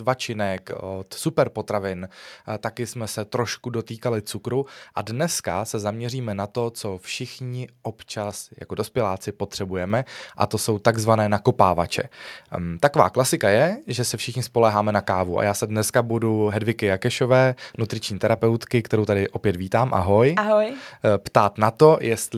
svačinek, od superpotravin. Taky jsme se trošku dotýkali cukru a dneska se zaměříme na to, co všichni občas jako dospěláci potřebujeme a to jsou takzvané nakopávače. Ehm, taková klasika je, že se všichni spoléháme na kávu a já se dneska budu Hedviky Jakešové, nutriční terapeutky, kterou tady opět vítám. Ahoj. Ahoj. Ehm, ptát na to, jestli